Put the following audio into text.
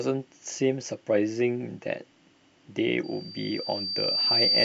doesn't seem surprising that they would be on the high end